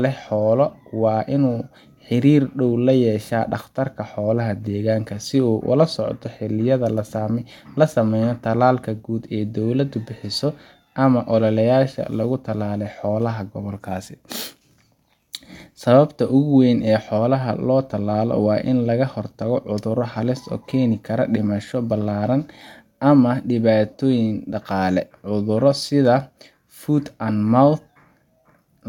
leh xoolo waa in uu xiriir dhow la yeeshaa dhakhtarka xoolaha deegaanka, si uu ula socdo xilliyada la sameeyo tallaalka guud ee dowladdu bixiso ama ololeyaasha lagu talaalay xoolaha gobolkaas. Sababta ugu weyn ee xoolaha loo tallaalo waa in laga hortago cudurro halis ah oo keeni kara dhimasho ballaaran ama dhibaatooyin dhaqaale. Cudurro sida foot-and-mouth,